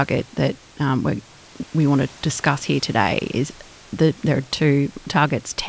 target that um, we we want to discuss here today is the, there are two targets,